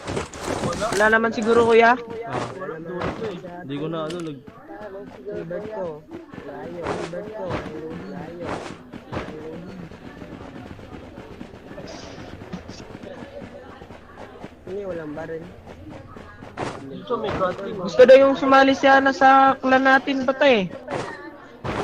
Wala naman siguro kuya. Ah. Hindi ko na ano nag... Ibet ko. Layo. eh, walang baril. Dito may godly Gusto daw yung sumali si Ana sa clan natin, bata eh.